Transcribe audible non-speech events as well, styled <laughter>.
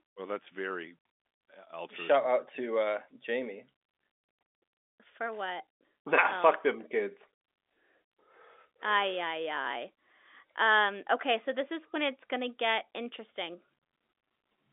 Well, that's very altruistic. Shout out to uh, Jamie. For what? <laughs> Nah, oh. fuck them kids. Aye, aye, aye. Um, okay, so this is when it's going to get interesting.